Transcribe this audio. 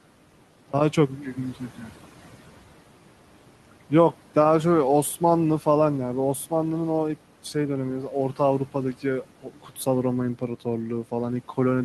Daha çok ilgimi çekiyor. Yok daha çok Osmanlı falan ya. Bu Osmanlı'nın o ilk şey dönemi. Orta Avrupa'daki Ho- Kutsal Roma İmparatorluğu falan ilk koloni